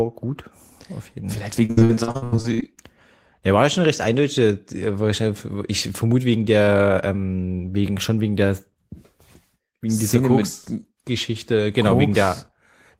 war gut. Vielleicht wegen solchen Sachen, wo sie der war ja schon recht eindeutig. Ich vermute wegen der, ähm, wegen, schon wegen der, wegen dieser Koks-Geschichte, genau, Koks. wegen der,